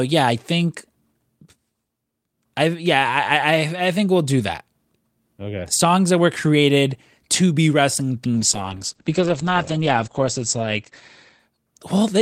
yeah, I think, I yeah, I, I I think we'll do that. Okay. Songs that were created to be wrestling theme songs, because if not, yeah. then yeah, of course it's like well, that